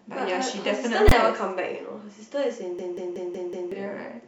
but her her sister never come back you know her sister is in Australia